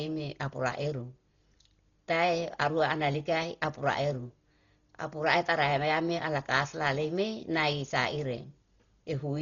me apuraeru tae arua analikai apuraeru. Apuraeru taraemeame alakasla laleime nai saire ehuini